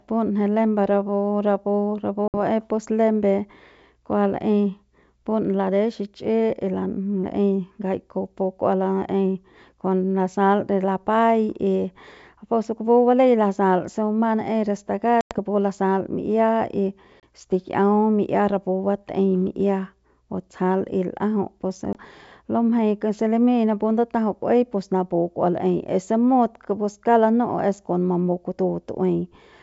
punje lembe rapu rapu rapu baep pus lembe kua laei pun lades xich'i y laei ngjai kupu pu kua laei kon nasal ne napai y kupu se kupu balei lasal se bumang n'ei re stakat kupu lasal mi'ia y stikiau mi'ia rapu batei mi'ia batsjal y l'ajau puse lumjei puse limiñ napu ndatajau ku'uei pus napu kua laei y si mut pus kupu kauk lanu'u es kon mamu kutu tu'uei